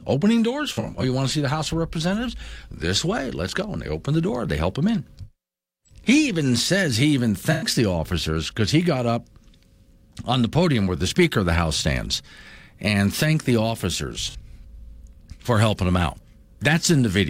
opening doors for him. Oh, you want to see the House of Representatives? This way. Let's go. And they open the door. They help him in. He even says he even thanks the officers because he got up on the podium where the Speaker of the House stands and thanked the officers for helping him out. That's in the video